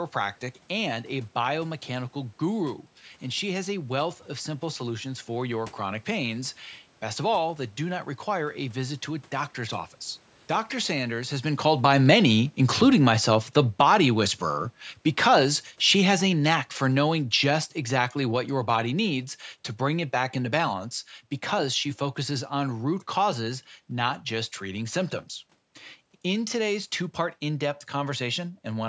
chiropractic and a biomechanical guru, and she has a wealth of simple solutions for your chronic pains, best of all, that do not require a visit to a doctor's office. Dr. Sanders has been called by many, including myself, the body whisperer, because she has a knack for knowing just exactly what your body needs to bring it back into balance, because she focuses on root causes, not just treating symptoms. In today's two part in depth conversation, and when